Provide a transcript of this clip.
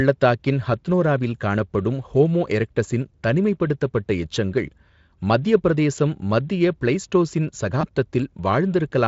பள்ளத்தாக்கின் ஹத்னோராவில் காணப்படும் ஹோமோ எரெக்டஸின் தனிமைப்படுத்தப்பட்ட எச்சங்கள் மத்தியப் பிரதேசம் மத்திய பிளெய்ஸ்டோசீன் சகாப்தத்தில் வாழ்ந்திருக்கலாம்